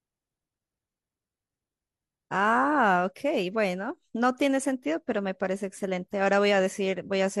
Ah, ok, bueno. No tiene sentido, pero me parece excelente. Ahora voy a decir, voy a hacer